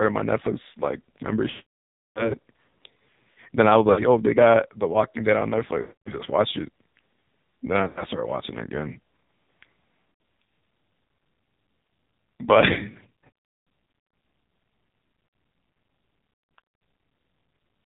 my Netflix like membership Then I was like, yo, they got The Walking Dead on Netflix, just watch it. Then started watching it again. But